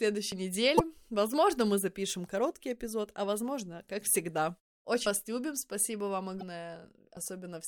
следующей неделе. Возможно, мы запишем короткий эпизод, а возможно, как всегда. Очень вас любим. Спасибо вам огромное, особенно